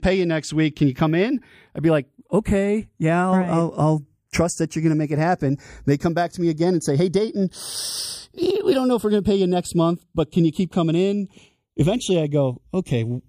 pay you next week. Can you come in? I'd be like, okay, yeah, I'll, right. I'll, I'll trust that you're going to make it happen. They come back to me again and say, hey, Dayton, eh, we don't know if we're going to pay you next month, but can you keep coming in? eventually I go, okay, where